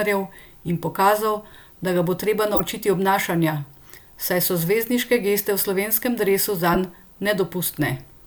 in pokazal, da ga bo treba naučiti obnašanja, saj so zvezdniške geste v slovenskem dresu zanj nedopustne!